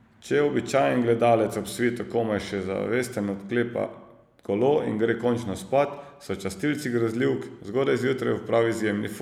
Če običajen gledalec ob svitu komaj še zavesten odklepa kolo in gre končno spat, so častilci grozljivk zgodaj zjutraj v prav izjemni